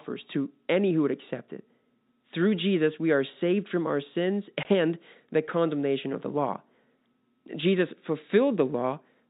offers to any who would accept it. Through Jesus, we are saved from our sins and the condemnation of the law. Jesus fulfilled the law